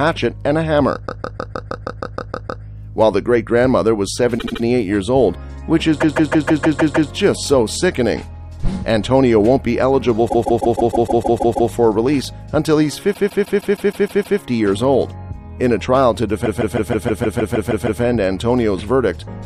hatchet and a hammer, while the great grandmother was 78 years old, which is just so sickening. Antonio won't be eligible for release until he's 50 years old. In a trial to defend Antonio's verdict,